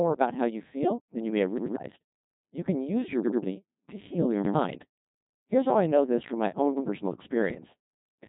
more about how you feel than you may have realized. You can use your body to heal your mind. Here's how I know this from my own personal experience.